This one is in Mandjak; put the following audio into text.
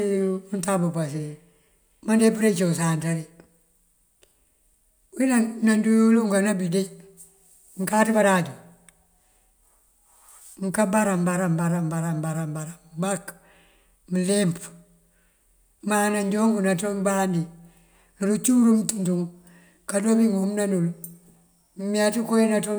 untab pase andee përe cosan nţari. Wí nanduwí lënk anadindee mënkáţ baranju? Mënká baran, baran, baran, baran, baran, baran mak mëleemp. Ma nanjonk nanţoŋ bandi nëncur mëntum ţum kandoon nëŋomëna nul. Imënţ koowí nanţoŋ